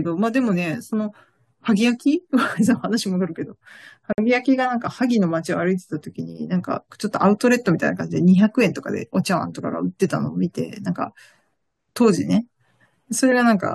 ど、まあでもね、その、萩焼き そう話戻るけど、萩焼きがなんか萩の街を歩いてた時に、なんかちょっとアウトレットみたいな感じで200円とかでお茶碗とかが売ってたのを見て、なんか当時ね、それがなんか